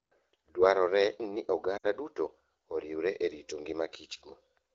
Dwarore ni oganda duto oriwre e rito ngima Kichgo